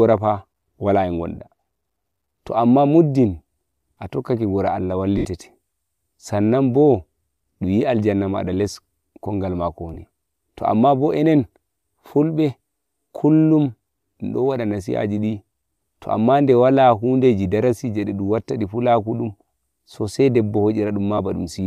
gora fa wala e ngonda to amma muddin a tokkake gora Allah wallitete san nan bo dum wi aljanna mada less kongal mako woni to amma bo enen fulbe kullum dum don wada nasihaji di to amma nde wala hudeji darasije nde dum watta ndi pulaku dum so sei debbo hoyira dum ma ba dum sido